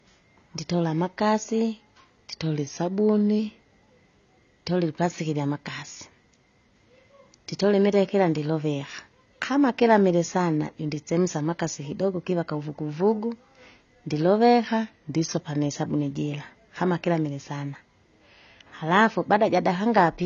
nditola amakasi, nditola isabuni, tolile iliplastiki lyamakasi, nditole imilikira ndiloveaha, kama kira mili sana jundisemsa amakasi kidogo kiva kauvuguvugu, ndiloveka, ndisopa nisabuni jira, kama kira milisana. Halafu baada jadaika ngapi?